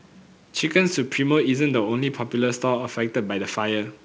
Chicken Supremo isn't the only popular stall affected by the fire